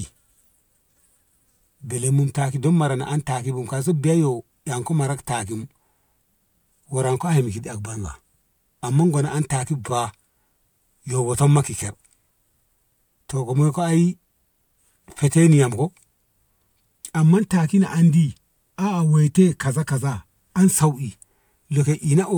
belem mun taki don mara an ti kai so biyan yo an marak ki taki waran hai shi dak baiwa yom na an taki bu fa yo wotom ki ker to ki moi ko ai fete ni yam ai amman taki ni andi a wei te kaza kaza han sa i we ke a